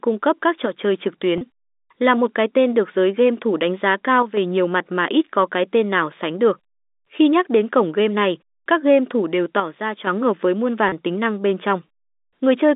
cung cấp các trò chơi trực tuyến. Là một cái tên được giới game thủ đánh giá cao về nhiều mặt mà ít có cái tên nào sánh được. Khi nhắc đến cổng game này, các game thủ đều tỏ ra choáng ngợp với muôn vàn tính năng bên trong. Người chơi